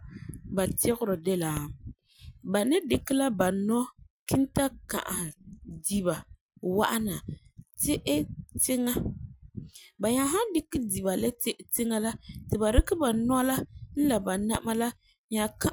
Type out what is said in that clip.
ba tegerɔ de la ba ni dikɛ la ba nɔ kiŋɛ ta ka'asɛ diba wa'ana tɛ'ɛ tiŋa. Ba nya san dikɛ Dina la tɛ'ɛ tiŋa ti ba dikɛ ba nɔ la n la ba nama la n nya